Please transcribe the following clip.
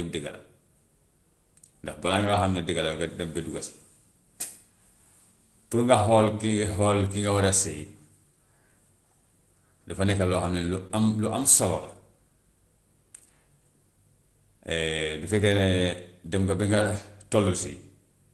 lépp dëgga la. Ndax balaa ngaa xam ne dëgga la nga dem ba dugga si. Pour nga xool kii, xool ki nga war a sëy dafa nekk loo xam ne lu am lu am solo la. bu fekkee ne démba bi ngay toll si